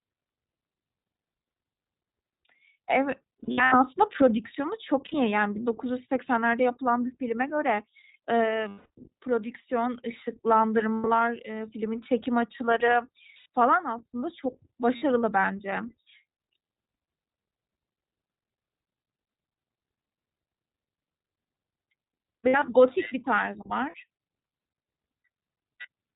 Evet, yani aslında prodüksiyonu çok iyi. Yani 1980'lerde yapılan bir filme göre e, prodüksiyon, ışıklandırmalar, e, filmin çekim açıları falan aslında çok başarılı bence. Biraz gotik bir tarzı var.